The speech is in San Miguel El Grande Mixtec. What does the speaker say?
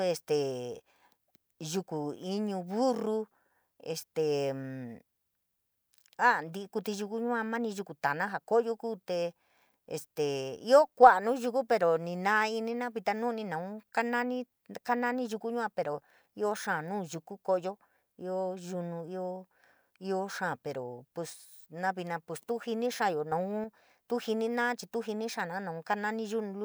este, yuku ini burru este da ñiñi kufii yuku yua mani yuku tanaa jaa ko’oyo kuu te este íoo kuoo ñuu yuku pero ni naoi nina vitiaruni naun kaa nani kanani yuku yua pero íoo xaa ñuu yuku kooyo, íoo yunu, íoo, íoo xaa pero pues na vina ps tu jini xaayo noun tu jinina na chiit tu jinixana naun kanani yunu